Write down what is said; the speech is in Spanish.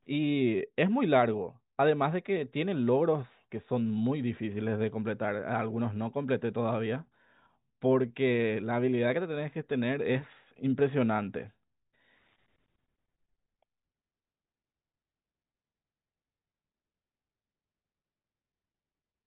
Y es muy largo. Además de que tiene logros que son muy difíciles de completar. Algunos no completé todavía. Porque la habilidad que te tenés que tener es impresionante.